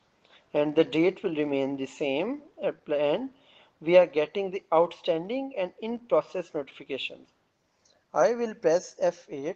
and the date will remain the same at plan we are getting the outstanding and in process notifications I will press F8